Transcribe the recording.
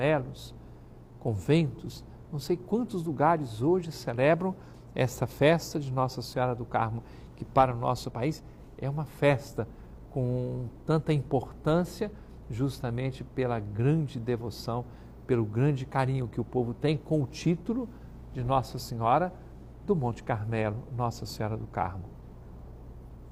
carmelos, conventos, não sei quantos lugares hoje celebram essa festa de Nossa Senhora do Carmo, que para o nosso país é uma festa com tanta importância justamente pela grande devoção, pelo grande carinho que o povo tem com o título de Nossa Senhora do Monte Carmelo, Nossa Senhora do Carmo.